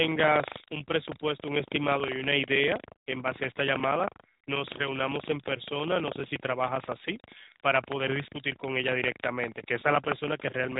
tengas un presupuesto, un estimado y una idea en base a esta llamada, nos reunamos en persona, no sé si trabajas así, para poder discutir con ella directamente, que esa es la persona que realmente